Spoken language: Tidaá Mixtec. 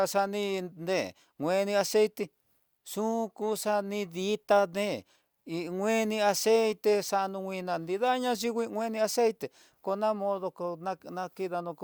ani deen ngueni aceite, yuku xani ditá deen y ngueni aceite xanguina nrid na yingui aceite ko ña modo kó